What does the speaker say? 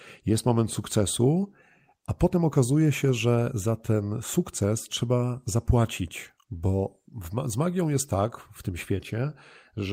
Jest moment sukcesu, a potem okazuje się, że za ten sukces trzeba zapłacić, bo z magią jest tak w tym świecie, żeby